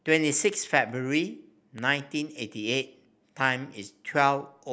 twenty six February nineteen eighty eight time is twelve